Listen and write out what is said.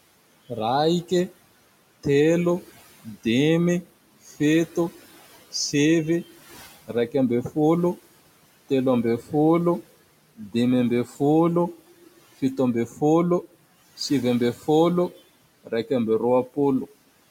Raiky, telo, dimy, fito, sivy, raiky ambe folo, telo ambe folo, dimy ambe folo, fito ambe folo, sivy ambe folo, raiky ambe ropolo.